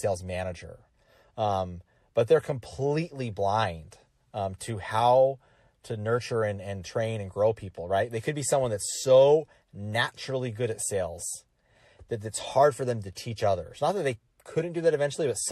sales manager, um, but they're completely blind um, to how to nurture and, and train and grow people, right? They could be someone that's so naturally good at sales that it's hard for them to teach others. Not that they couldn't do that eventually, but some